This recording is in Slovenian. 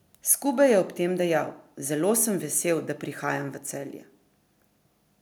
Skube je ob tem dejal: "Zelo sem vesel, da prihajam v Celje.